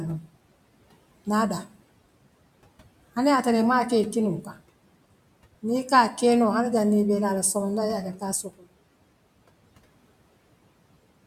naadaŋ hani yaa tara imaakee kinuŋ kaŋ niŋ ikaa keenoo le hani jaŋ niŋ ibee laala somondaa yaa dan taassoo kono yaa maa naa muŋkoo yaa jioo ke akae trua mua